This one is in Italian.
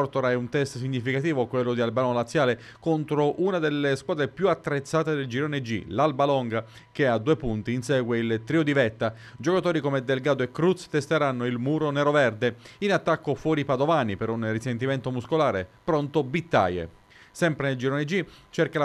Tortora è un test significativo quello di Albano Laziale contro una delle squadre più attrezzate del girone G, l'Alba Longa, che a due punti insegue il trio di vetta. Giocatori come Delgado e Cruz testeranno il muro nero-verde. In attacco fuori Padovani per un risentimento muscolare, pronto Bittaie. Sempre nel girone G cerca la